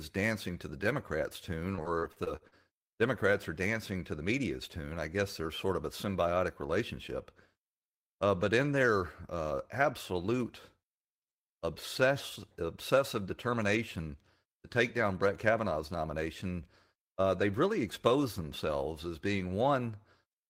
is dancing to the Democrats' tune, or if the Democrats are dancing to the media's tune, I guess there's sort of a symbiotic relationship. Uh, but in their uh, absolute obsess- obsessive determination to take down Brett Kavanaugh's nomination, uh, they've really exposed themselves as being one,